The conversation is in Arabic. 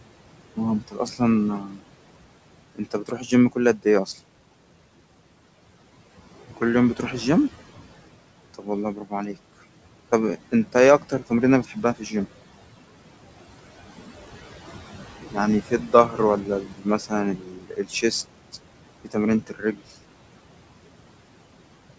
اه انت اصلا آه، انت بتروح الجيم كل قد ايه اصلا كل يوم بتروح الجيم طب والله برافو عليك طب انت ايه اكتر تمرينه بتحبها في الجيم يعني في الظهر ولا ال- مثلا ال- الشيست في تمرينة الرجل